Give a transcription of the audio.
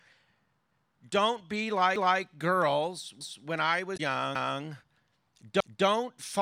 Don't be like girls when I was young don't